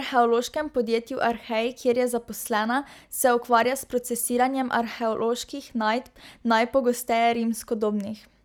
arheološkem podjetju Arhej, kjer je zaposlena, se ukvarja s procesiranjem arheoloških najdb, najpogosteje rimskodobnih.